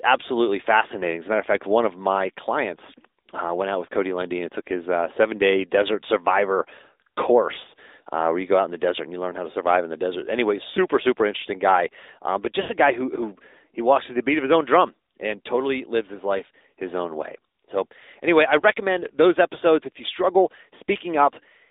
absolutely fascinating. As a matter of fact, one of my clients uh, went out with Cody Lundin and took his uh, seven day desert survivor course uh, where you go out in the desert and you learn how to survive in the desert. Anyway, super super interesting guy, um, but just guy who who he walks to the beat of his own drum and totally lives his life his own way. So anyway, I recommend those episodes if you struggle speaking up.